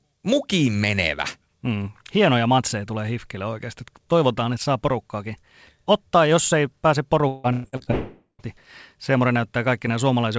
mukiin menevä. Mm. Hienoja matseja tulee Hifkille oikeasti. Toivotaan, että saa porukkaakin ottaa, jos ei pääse porukkaan, niin telkkarista Semmoinen näyttää kaikki nämä suomalaisjoukkueiden